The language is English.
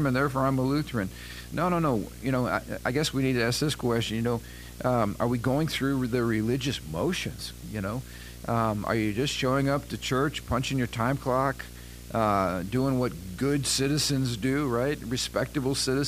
therefore I'm a Lutheran. No, no, no. You know, I, I guess we need to ask this question. You know, um, are we going through the religious motions? You know, um, are you just showing up to church, punching your time clock? uh, doing what good citizens do, right? Respectable citizens.